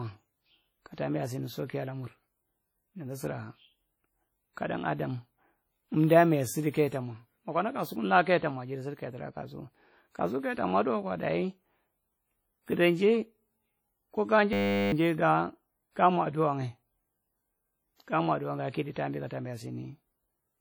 ka taambiya sini sauki alamur nigi ka suraa ka dang’adam emdae maya sudi koya ta mwa ma kwona kasukunla kaya ta mwa jada sidi kaya turaa kwa kasuku kasuku zaya ta mwa duwa kwa dayi gudan’njae ko gaa’njae njae gaa mwa aduwa. ngae gaa mwa aduwa gaa kidu taambiya sini.